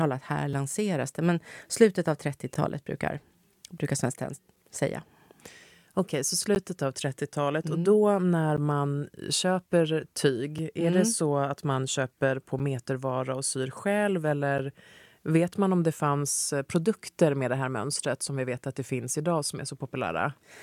att här lanseras det. Men slutet av 30-talet brukar, brukar Svenskt Tenn säga. Okej, okay, så slutet av 30-talet. Mm. Och då när man köper tyg, är mm. det så att man köper på metervara och syr själv eller Vet man om det fanns eh, produkter med det här mönstret som vi vet att det finns idag som är så populära?